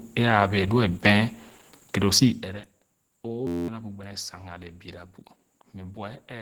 é aa bee luu a bɛan kere o sɔ ɛrɛ o na bu gbene sang ale birabu mɛ bua e ɛɛ